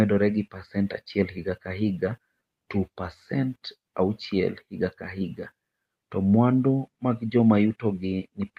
medore gi pasent 1 higa ka higa, to pasent 6 higa ka higa, to mwandu mag joma yutogi ni